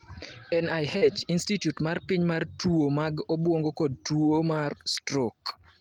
NIH: Institute mar Piny mar Tuwo mag Obwongo kod Tuwo mar Stroke